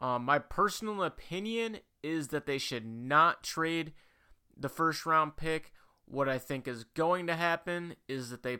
Um, my personal opinion is that they should not trade the first round pick. What I think is going to happen is that they